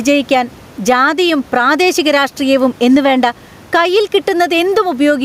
വിജയിക്കാൻ ജാതിയും പ്രാദേശിക രാഷ്ട്രീയവും എന്നുവേണ്ട, കയ്യിൽ കിട്ടുന്നതെന്തും